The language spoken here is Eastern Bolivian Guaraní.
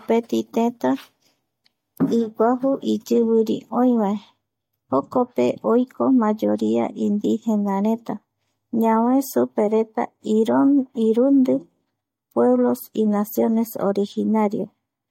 mopeti tëta iguaju iyiviri oïvae jokope oiko mayoria indígenareta ñavae supereta irundi pueblos y naciones originario